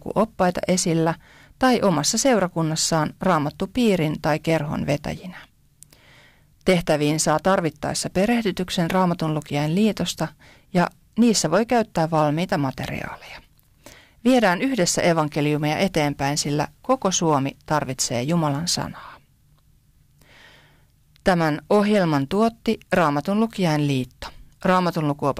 lukuoppaita esillä tai omassa seurakunnassaan raamattupiirin tai kerhon vetäjinä. Tehtäviin saa tarvittaessa perehdytyksen raamatunlukijan liitosta ja niissä voi käyttää valmiita materiaaleja. Viedään yhdessä evankeliumia eteenpäin, sillä koko Suomi tarvitsee Jumalan sanaa. Tämän ohjelman tuotti Raamatun lukijain liitto. Raamatun lukuopas